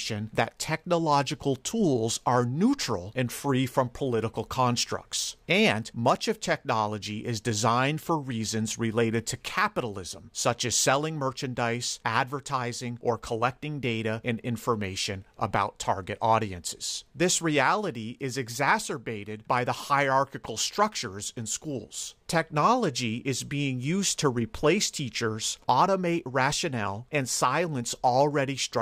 that technological tools are neutral and free from political constructs. And much of technology is designed for reasons related to capitalism, such as selling merchandise, advertising, or collecting data and information about target audiences audiences. This reality is exacerbated by the hierarchical structures in schools. Technology is being used to replace teachers, automate rationale, and silence already